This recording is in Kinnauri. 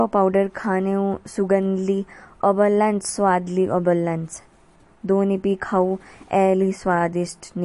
पाउडर खानेऊ सुगंध लीओबोल लांच, स्वाद ली ओबोल लांच। दो निपी खाऊ ए ली स्वादिष्ट